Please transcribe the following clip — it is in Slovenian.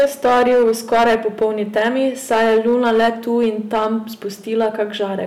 storil v skoraj popolni temi, saj je luna le tu in tam spustila kak žarek.